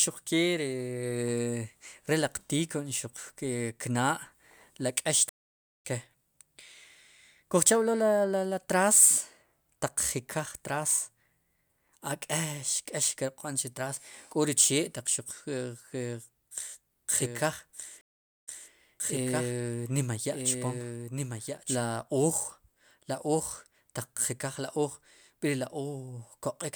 xuqkee ri re riq tikee xuq kna'a la k'ex tiq chke kujchab'lo la la la ri traas taq jekaj traas a k'ex k'ex qb'an chu traas k'o ri chee ataq ki'jekaaj nima ya' chpom la oj, la ooj taq qjekaj la ooj re la ooj b'eer kpq'iik